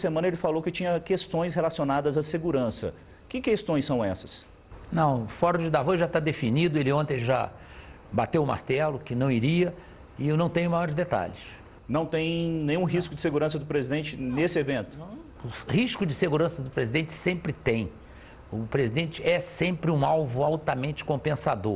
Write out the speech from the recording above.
semana ele falou que tinha questões relacionadas à segurança. Que questões são essas? Não, o Fórum de Davos já está definido, ele ontem já bateu o martelo que não iria e eu não tenho maiores detalhes. Não tem nenhum risco de segurança do presidente nesse evento? O risco de segurança do presidente sempre tem. O presidente é sempre um alvo altamente compensador,